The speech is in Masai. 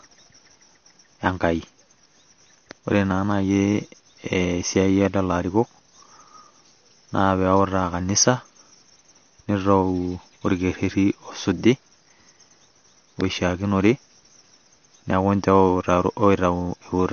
Enkai. Ore si na nai esiai elelo arikok, na peutaa kanisa, nitau orkerrerri osuji, oishaakinore. Neeku ninche oitau